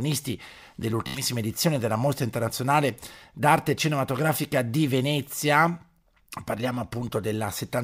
protagonisti dell'ultimissima edizione della Mostra Internazionale d'Arte Cinematografica di Venezia Parliamo appunto della